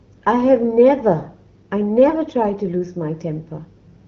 I have never I never try to lose my temper